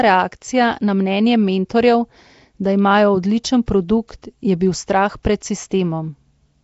reakcija na mnenje mentorjev, da imajo odličen produkt, je bil strah pred sistemom.